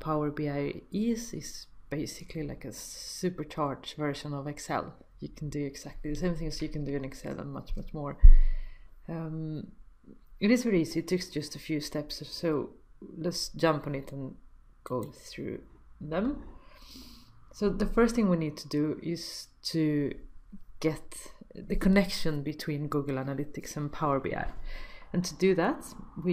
Power BI is, it's basically like a supercharged version of Excel. You can do exactly the same things you can do in Excel and much, much more. Um, it is very easy, it takes just a few steps, so let's jump on it and go through them. So the first thing we need to do is to get the connection between Google Analytics and Power BI. And to do that, we